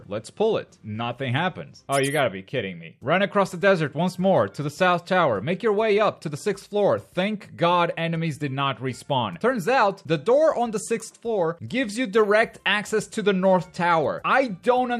Let's pull it. Nothing happens. Oh, you gotta be kidding me. Run across the desert once more to the south tower. Make your way up to the 6th sixth floor. Thank god enemies did not respawn. Turns out, the door on the sixth floor gives you direct access to the north tower. I don't